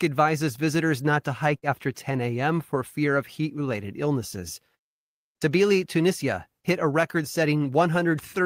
advises visitors not to hike after 10 a.m. for fear of heat related illnesses. Tbilisi, Tunisia, hit a record setting 131